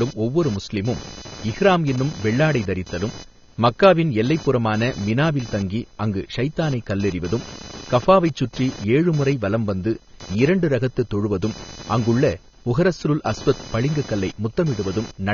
ஒவ்வொரு முஸ்லிமும் இஹ்ராம் என்னும் வெள்ளாடை தரித்தலும் மக்காவின் எல்லைப் புறமான மினாவில் தங்கி அங்கு ஷைத்தானை கல்லெறிவதும் கஃபாவைச் சுற்றி ஏழுமுறை வலம் வந்து இரண்டு ரகத்து தொழுவதும் அங்குள்ள உஹறஸ்ருல் அஸ்வத் பளிங்கு கல்லை முத்தமிடுவதும்